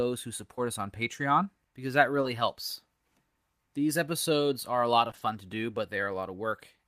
those who support us on Patreon, because that really helps. These episodes are a lot of fun to do, but they are a lot of work,